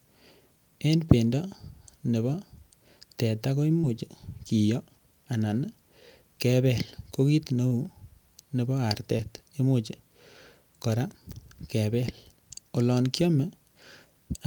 en bendo nebo teta ko Imuch kiyoo anan kebel ko kit neu nebo artet Imuch kora kebel olon kiame